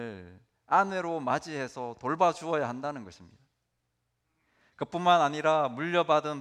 아내로 맞이해서 돌봐주어야 한다는 것입니다. 그뿐만 아니라 물려받은